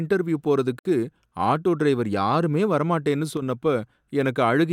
interview போறதுக்கு auto driver யாருமே வர மாட்டேன்னு சொன்னப்ப எனக்கு அழுகையா